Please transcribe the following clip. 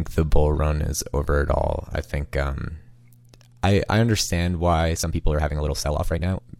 the bull run is over at all. I think um, I I understand why some people are having a little sell off right now.